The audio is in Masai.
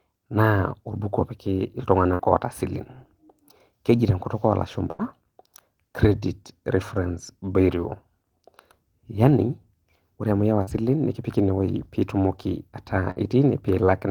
naa orbuku lopiki iltung'ank oota isileni . Keji tenkutuk olashumba credit reference bureau yaani ore amu iiwa isileni nikipiki ine wueji pee itumoki aaku ilak